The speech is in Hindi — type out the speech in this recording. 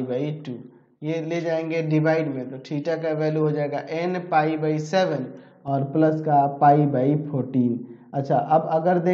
बाई टू ये ले जाएंगे डिवाइड में तो थीटा का वैल्यू हो जाएगा एन पाई बाई सेवन और प्लस का पाई बाई फोर्टीन अच्छा अब अगर